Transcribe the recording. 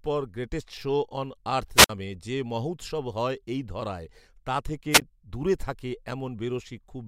পর ‘greatest show on earth’ নামে যে মহৌৎসব হয় এই ধরায়, তা থেকে দূরে থাকে এমন বেরসিক খুব